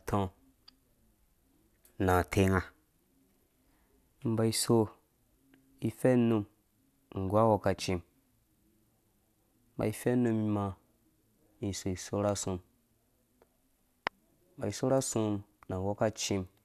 atina tɛnga miba so fɛnnum imaa ĩ si sorh asu mumba sorh asu mum na wekaci mum